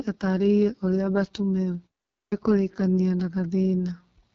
atarĩrie ũria Bartomeu ekũrĩkania ta kathĩna.